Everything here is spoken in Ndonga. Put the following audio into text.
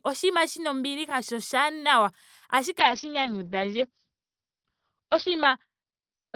oshinima shina ombiliha sho oshaanawa. Ashike ohashi nyanyudha ndje. Oshinima